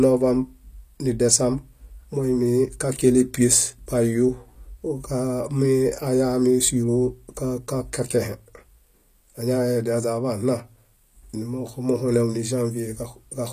novãb nidesãb muimikakiel épies, bayu, kaa- miiayami síloo ka- kakiẽhe. Añahedia aźaḃanna, numuxumuhunew níĵãvie